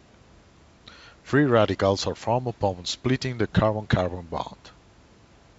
Free radicals are formed upon splitting the carbon-carbon bond.